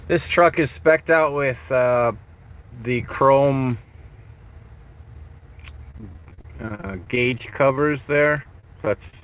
this truck is specced out with uh, the chrome uh, gauge covers there. So that's